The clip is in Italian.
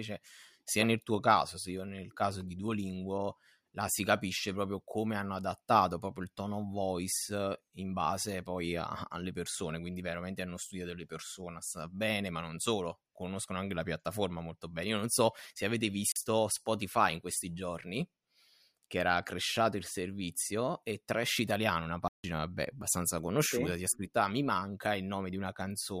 Invece, sia nel tuo caso, sia nel caso di Duolingo, la si capisce proprio come hanno adattato proprio il tone of voice in base poi a, alle persone, quindi veramente hanno studiato le persone sta bene, ma non solo, conoscono anche la piattaforma molto bene. Io non so se avete visto Spotify in questi giorni, che era cresciato il servizio e Trash Italiano, una pagina vabbè, abbastanza conosciuta, sì. ti ha scritto ah, mi manca il nome di una canzone